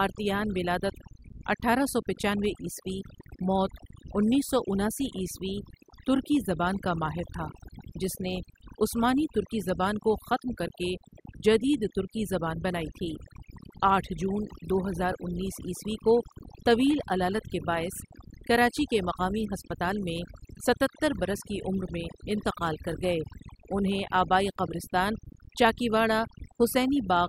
Martayan ولادت اٹھارہ سو پچانوے عیسوی، موت انیس سو اناسی عیسوی ترکی زبان کا ماہر تھا جس نے عثمانی ترکی زبان کو ختم کر کے جدید ترکی زبان بنائی تھی آٹھ جون دو ہزار انیس عیسوی کو طویل علالت کے بائس کراچی کے مقامی ہسپتال میں ستتر برس کی عمر میں انتقال کر گئے انہیں آبائی قبرستان چاکیواڑہ حسینی باغ